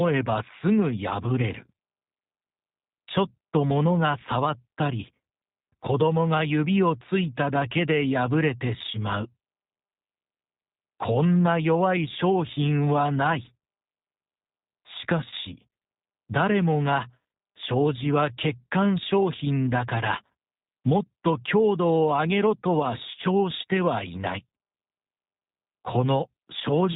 えばすぐ破れる。ちょっと物が触ったり、子供が指をついただけで破れてしまう。こんな弱い商品はない。しかし、誰もが障子は欠陥商品だから、もっと強度を上げろとは主張してはいない。この障